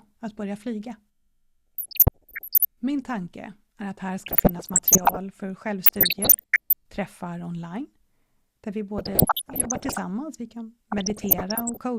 att börja flyga. Min tanke är att här ska finnas material för självstudier, träffar online, där vi både jobbar tillsammans, vi kan meditera och